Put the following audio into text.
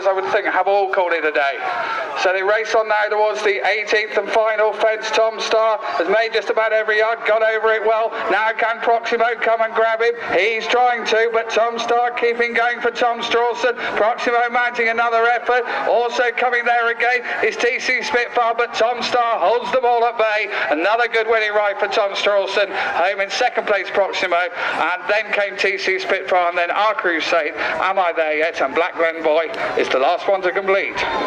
I would think have all called it a day. So they race on now towards the 18th and final fence. Tom Star has made just about every yard, got over it well. Now can Proximo come and grab him? He's trying to, but Tom Star keeping going for Tom Strawson. Proximo mounting another effort. Also coming there again is TC Spitfire, but Tom Star holds them all at bay. Another good winning ride for Tom Strawson. Home in second place, Proximo. And then came TC Spitfire and then our crusade. Am I there yet? And Black Glen Boy is the last one to complete.